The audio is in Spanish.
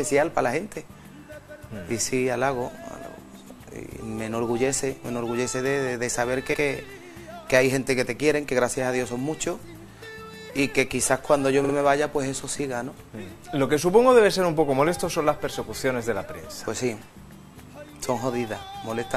especial para la gente. Mm. Y sí, halago. me enorgullece, me enorgullece de, saber que, hay gente que te quieren, que gracias a Dios son muchos. Y que quizás cuando yo me vaya, pues eso siga, ¿no? Mm. Lo que supongo debe ser un poco molesto son las persecuciones de la prensa. Pues sí, son jodidas, molestan